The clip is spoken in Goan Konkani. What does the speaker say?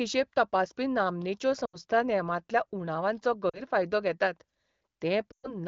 हिशेब तपासपी नामनेच्यो संस्था नेमांतल्या उणावांचो गैरफायदो घेतात तें पळोवन